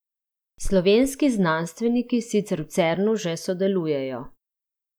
Slovenski znanstveniki sicer v Cernu že sodelujejo.